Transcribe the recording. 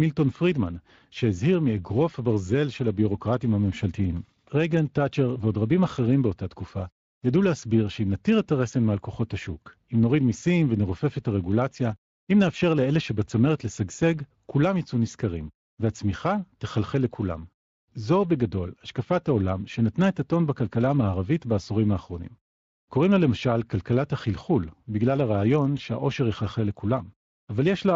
מילטון פרידמן, שהזהיר מאגרוף הברזל של הביורוקרטים הממשלתיים. רייגן, תאצ'ר ועוד רבים אחרים באותה תקופה, ידעו להסביר שאם נתיר את הרסן מעל כוחות השוק, אם נוריד מיסים ונרופף את הרגולציה, אם נאפשר לאלה שבצמרת לשגשג, כולם יצאו נשכרים, והצמיחה תחלחל לכולם. זו בגדול השקפת העולם שנתנה את הטון בכלכלה המערבית בעשורים האחרונים. קוראים לה למשל כלכלת החלחול, בגלל הרעיון שהאושר יחלחל לכולם. אבל יש לה